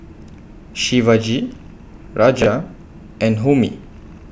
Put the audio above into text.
Shivaji Raja and Homi